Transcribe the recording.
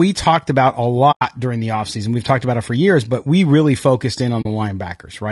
we talked about a lot during the offseason. We've talked about it for years, but we really focused in on the linebackers, right?